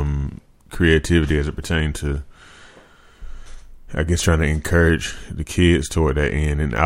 um, creativity as it pertained to, I guess, trying to encourage the kids toward that end. And I